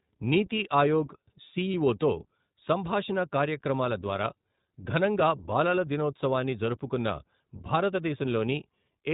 నీతి ఆయోగ్ సీఈఓతో సంభాషణ కార్యక్రమాల ద్వారా ఘనంగా బాలల దినోత్సవాన్ని జరుపుకున్న భారతదేశంలోని